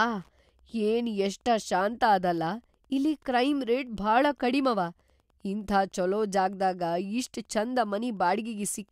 ಏನ್‌ ಎಷ್ಟ ಶಾಂತ ಅದಲಾ ಇಲ್ಲಿ ಕ್ರೈಮ್‌ ರೇಟ್ ಭಾಳ ಕಡಿಮವ! ಇಂಥ ಛೊಲೋ ಜಾಗ್ದಾಗ ಇಷ್ಟ್ ಛಂದ ಮನಿ ಬಾಡ್ಗಿಗಿ